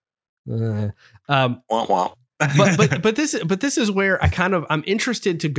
Uh, um, but but but this but this is where I kind of I'm interested to